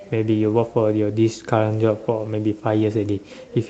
maybe you work for your this current job for maybe five years already if